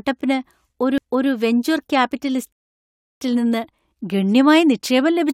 സ്റ്റാർട്ടപ്പിന് ഒരു വെഞ്ച്വർ ക്യാപിറ്റലിസ്റ്റിൽ നിന്ന് ഗണ്യമായ നിക്ഷേപം